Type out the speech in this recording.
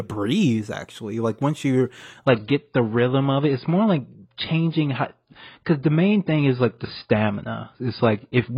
breeze. Actually, like once you like get the rhythm of it, it's more like changing how because the main thing is like the stamina it's like if